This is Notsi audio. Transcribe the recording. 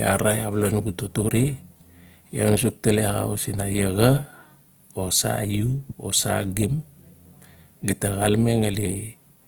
ararai abala nugu totore, iaa we na suk tali axau sin aia xa o sa gim, gita xalame ngali